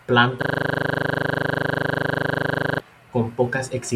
Planta con pocas